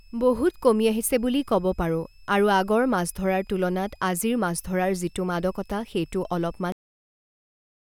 বহুত কমি আহিছে বুলি ক'ব পাৰোঁ, আৰু আগৰ মাছ ধৰাৰ তুলনাত আজিৰ মাছ ধৰাৰ যিটো মাদকতা সেইটো অলপমান